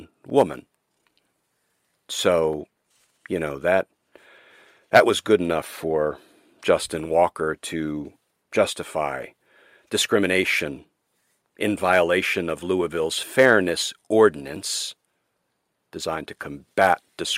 woman. So, you know, that that was good enough for Justin Walker to justify discrimination in violation of Louisville's Fairness Ordinance designed to combat